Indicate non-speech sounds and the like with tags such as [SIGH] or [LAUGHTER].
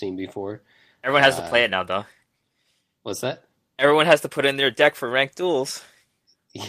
seen before. Everyone has uh, to play uh, it now, though. What's that? Everyone has to put in their deck for ranked duels. [LAUGHS]